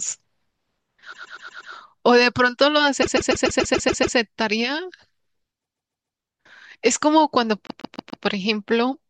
O de pronto lo aceptaría. Es como cuando, por ejemplo,